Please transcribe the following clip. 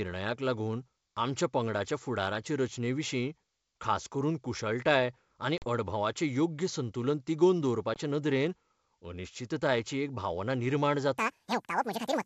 निर्णयाक लागून आमच्या पंगडाच्या फुडाराचे रचनेविशीं, खास करून कुशळटाय आनी अणभवाचें योग्य संतुलन तिगोवन दवरपाचे नदरेन, अनिश्चिततायेची एक भावना निर्माण जाता हें उकतावप म्हजेखातीर